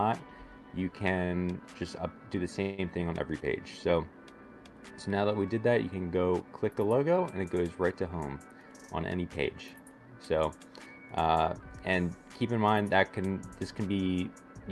not, you can just up, do the same thing on every page. So, so now that we did that, you can go click the logo and it goes right to home on any page. So, uh, and keep in mind that can this can be